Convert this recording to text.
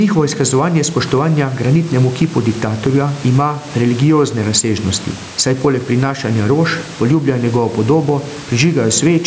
Njihovo izkazovanje spoštovanja granitnemu kipu diktatorja ima religiozne razsežnosti, saj poleg prinašanja rož poljubljajo njegovo podobo, prižigajo sveče